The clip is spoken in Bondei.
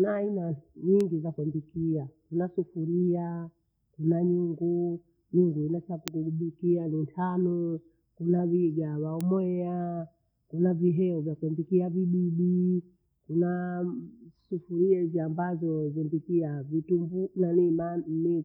kuna aina nyingi zakwembikia, kuna sufuriaa, kuna nyungu. Nyungu nesha kukekubikia ngothanoo, kuna viga waumweaa, kuna vihele vakwembikia vibibi. Kuna sufuria hizi ambazo wezimbikia vitumbu yaani ma- mikate